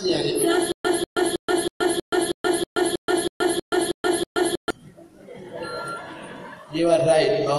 नहीं आ रही you are right